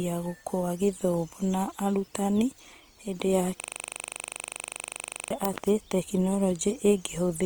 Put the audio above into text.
kwa gĩthomo na ũrutani hĩndĩ ya atĩ Tekinoronjĩ ĩngĩhũthĩka